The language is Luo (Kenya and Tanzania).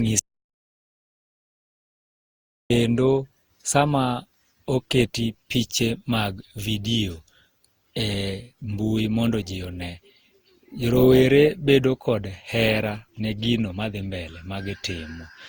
monyise kendo sama oketi piche mag vidio e mbui mondo jii one, rowere bedo kod hera ne gino madhi mbele magitimo.